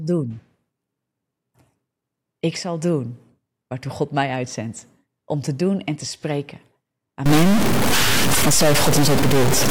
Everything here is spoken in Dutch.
doen ik zal doen waartoe God mij uitzendt. Om te doen en te spreken. Amen. Want zo heeft God ons ook bedoeld.